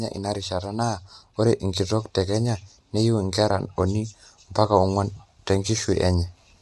ina rishata naa ore enkitok te kenya neiu inkerra uni mbaka ong'wuan tenkishui enye